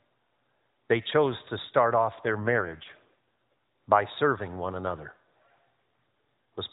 They chose to start off their marriage by serving one another. It was